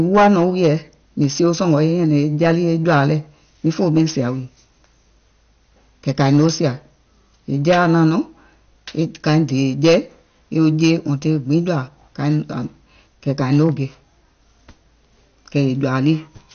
wuuwà nɔŋ e wùìyèɛ mìŋ sio sɔ̀ngɔ̀ e nyɛ̀nɛ̀ŋ e ja lii e jɔ̀àà lɛ, miŋ fòo ɓɛìŋ sìà wùìyè, kɛ̀ kȧiŋ noo sìȧ, è jeeyàa naàŋ nɔŋ kaiŋ dèèyè jɛi yoo jeè until e gbiŋ e jɔ̀ȧȧ, kaiŋ kaiŋ, kɛ̀ kȧiŋ noo gè kɛ̀ yè jɔ̀àà lii.